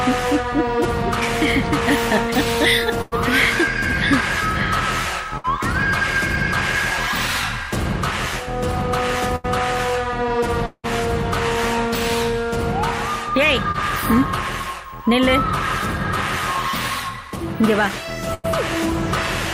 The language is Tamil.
ஏய் நெல்லு இங்க வா